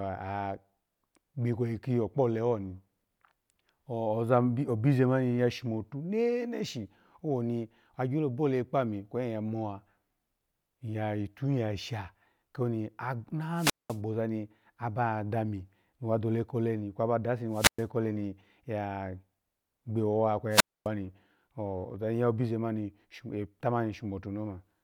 gbikweyi iyo polehoni obize ani ya shomatu neneshi woni bola kpami ni ya muwa atuhe yasha oni nanoha gboza abadami ni wadole kole kalase ni kole ni ya gbeho ha ni kwasu biwani oza niya wa bize eta mani shomotuni oma.